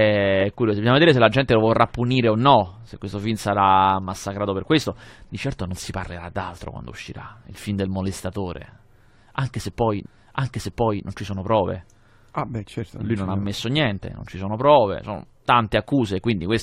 È curioso, bisogna vedere se la gente lo vorrà punire o no, se questo film sarà massacrato per questo. Di certo non si parlerà d'altro quando uscirà, il film del molestatore. Anche se poi non ci sono prove. Ah beh, certo, non Lui non ha messo niente, non ci sono prove, sono tante accuse, quindi questo